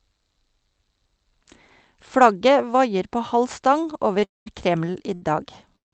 Flagget vaier på halv stang over Kreml i dag.